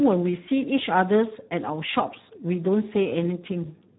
when we see each others at our shops we don't say anything